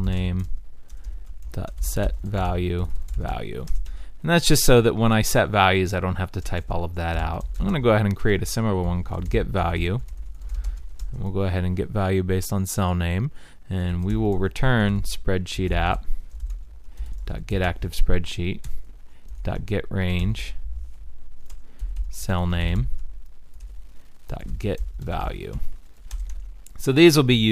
name dot set value value and that's just so that when I set values I don't have to type all of that out I'm gonna go ahead and create a similar one called get value and we'll go ahead and get value based on cell name and we will return spreadsheet app dot get active spreadsheet dot get range cell name get value. So these will be